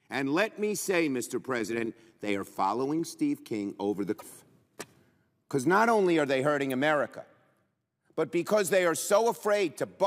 And let me say, Mr. President, they are following Steve King over the cliff. Because not only are they hurting America, but because they are so afraid to